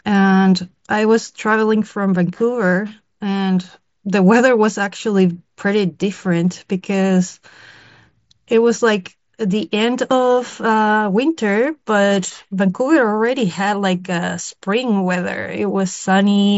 And I was traveling from Vancouver, and the weather was actually pretty different because It was like the end of uh, winter, but Vancouver already had like a spring weather. It was sunny